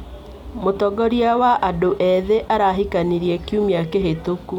Mũtongoria wa andũ ethĩ arahikanirie kiumia kĩhĩtũku.